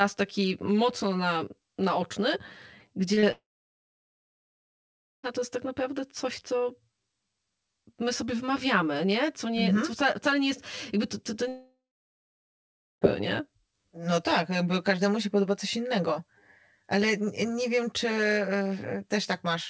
raz taki mocno na, naoczny, gdzie jest tak naprawdę coś, co my sobie wmawiamy, nie? Co, nie, mhm. co wcale, wcale nie jest, jakby to, to, to, nie Schiffer, nie? No tak, jakby każdemu się podoba coś innego. Ale nie wiem, czy e, też tak masz,